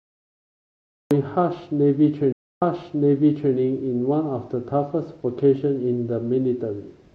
harsh Navy training in one of the toughest vocation in the military